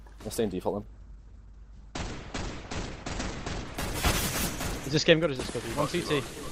Let's stay in default then. Is this game good or is this good? One CT. One